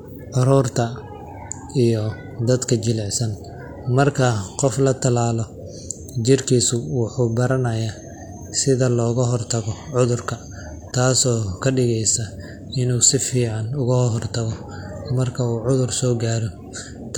carurta iyoh dadka jilacsan, marka qoof latalalo jirkisa wuxu baranayah sidha loga hortago cudurkan tasi oo kadigeysa inu sifican oga hortago marku cudur sogaro